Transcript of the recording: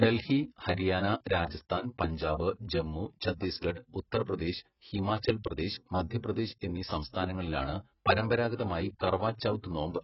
ഡൽഹി, ഹരിയാന, രാജസ്ഥാൻ, പഞ്ചാബ്, ജമ്മു, ഛത്തീസ്ഗഡ്, ഉത്തർപ്രദേശ്, ഹിമാചൽ പ്രദേശ്, മധ്യപ്രദേശ് എന്നീ സംസ്ഥാനങ്ങളിലാണ് പരമ്പരാഗതമായി കർവ ചൗത്ത് നോമ്പ്